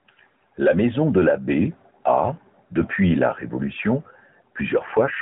La maison de l'abbé a, depuis la Révolution, plusieurs fois